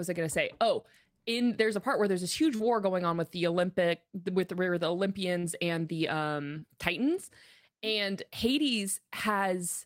was I gonna say? Oh, in there's a part where there's this huge war going on with the Olympic with the, where the Olympians and the um, Titans, and Hades has